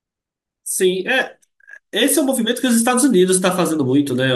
Sim, é. Esse é um movimento que os Estados Unidos está fazendo muito, né?